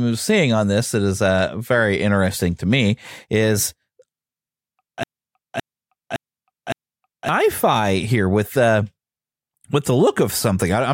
I'm seeing on this that is uh, very interesting to me is sci-fi here with uh, with the look of something. I, am